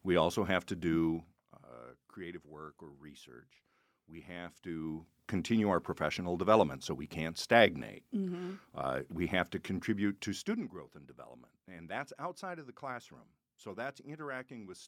We also have to do uh, creative work or research, we have to continue our professional development so we can't stagnate. Mm-hmm. Uh, we have to contribute to student growth and development, and that's outside of the classroom. So that's interacting with